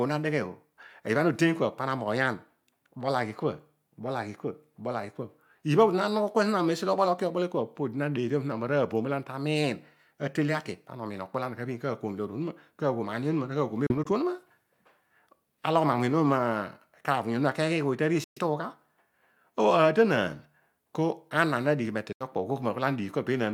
o na deghe obho. ibha ana udeiy kua pana moghoyan. bol aghi kua. bol aghi kua. iibha bho pu na nogho zina mesiolo obol ekua po na deeriom zina maraaboom olo ana ta miin atele aki pana omiin okpolo ana ta seghe aakiom ani onuma na awuyn onuma. kabhin kaakiom eghunotu onuma ka awuny onuma keghiighu tariisi ituugha. Ana na dighi me tede okpo to okol mana na dighi kua be na